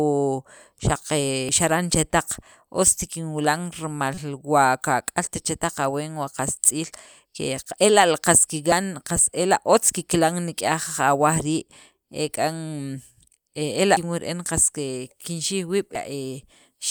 xaq e xaran chetaq ost kinwilan rimal wa kak'alt chetaq aween wa qas tz'iil q ela' qas kigan, ela' qas otz kikil nik'yaj awaj rii' e k'an ela' kinwil re'en, ela' qas kinxij wiib', kirya'